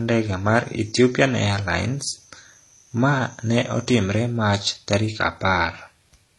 ndege mar Ethiopian Airlines, ma ne otimore Mach tarik apar